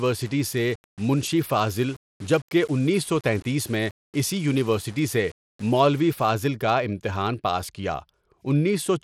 university سےمنشی فاضل جب کہ انیس سو تینتیس میں اسی یونیورسٹی سےمولوی فاضل کاامتحان پاس کیا انیس سو